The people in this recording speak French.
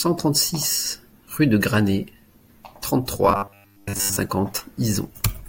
cent trente-six rue de Graney, trente-trois, quatre cent cinquante, Izon